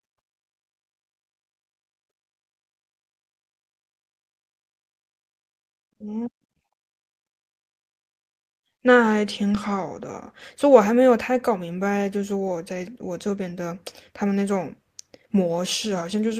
嗯，那还挺好的。就我还没有太搞明白，就是我在我这边的他们那种模式，好像就是